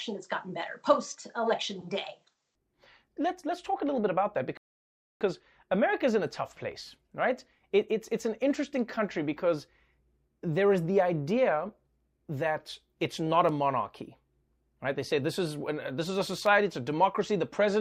it's gotten better, post election day. Let's let's talk a little bit about that because America is in a tough place, right? It, it's it's an interesting country because there is the idea that it's not a monarchy, right? They say this is this is a society, it's a democracy. The president